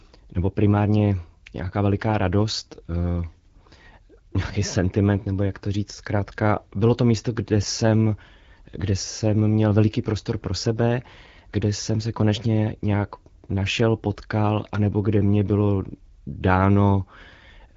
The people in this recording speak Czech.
nebo primárně nějaká veliká radost, eh, nějaký sentiment, nebo jak to říct, zkrátka, bylo to místo, kde jsem, kde jsem měl veliký prostor pro sebe, kde jsem se konečně nějak našel, potkal, anebo kde mě bylo dáno,